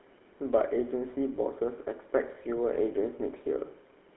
but agency bosses expect fewer agents next year